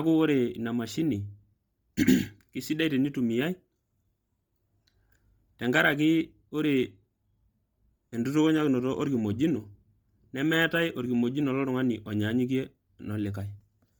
ore ina mashini, keisidai teneitumiyai, tenkaraki oree nkitutunyakino olkimojino, nemeati olkimojino le likai tung'ani oinyanyukie ololikai.